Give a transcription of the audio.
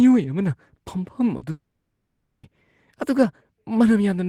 ꯃꯤꯑꯣꯏ ꯑꯃꯅ ꯐꯝꯐꯝ ꯑꯗꯨꯗ ꯑꯗꯨꯒ ꯃꯅꯝ ꯌꯥꯝꯅ